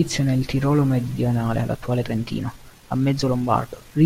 nel Tirolo meridionale l'attuale Trentino, a Mezzolombardo, Riva